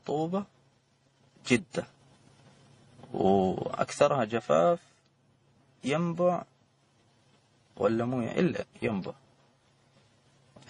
رطوبة جدة، وأكثرها جفاف ينبع، ولا مو يعني لا ينبع،